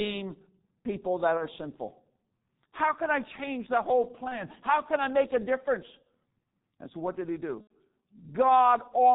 redeem people that sinful? How can I change the whole plan? How can I make a difference? And so what did he do? God